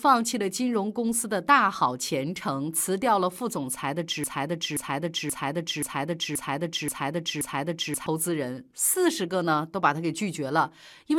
放弃了金融公司的大好前程，辞掉了副总裁的职投资人，四十个呢都把他给拒绝了，因